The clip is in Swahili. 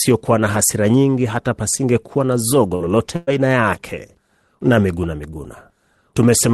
isiyokuwa na hasira nyingi, hata pasingekuwa na zogo lolote baina yake na Miguna Miguna. Tumesema